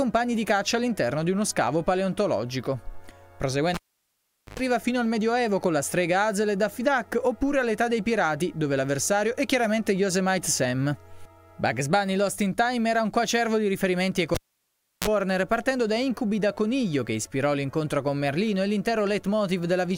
compagni di caccia all'interno di uno scavo paleontologico. Proseguendo arriva fino al Medioevo con la strega Hazel e Daffy Duck oppure all'età dei pirati dove l'avversario è chiaramente Yosemite Sam. Bugs Bunny Lost in Time era un coacervo di riferimenti ai Warner partendo da Incubi da Coniglio che ispirò l'incontro con Merlino e l'intero leitmotiv della